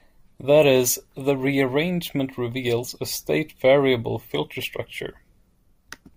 That is, the rearrangement reveals a state variable filter structure.